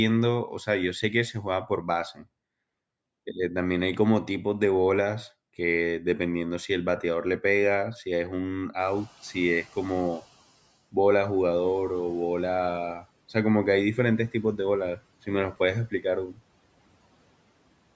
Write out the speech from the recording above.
entiendo, o sea, yo sé que se juega por base, Eh, también hay como tipos de bolas que dependiendo si el bateador le pega, si es un out, si es como bola jugador o bola... O sea, como que hay diferentes tipos de bolas. Si me los puedes explicar un...